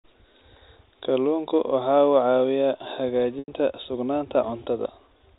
Kalluunku waxa uu caawiyaa hagaajinta sugnaanta cuntada.